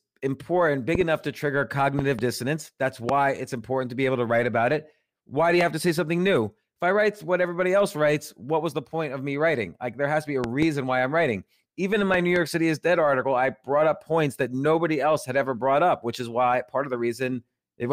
important, big enough to trigger cognitive dissonance. That's why it's important to be able to write about it. Why do you have to say something new? If I write what everybody else writes, what was the point of me writing? Like, there has to be a reason why I'm writing. Even in my New York City is Dead article, I brought up points that nobody else had ever brought up, which is why part of the reason it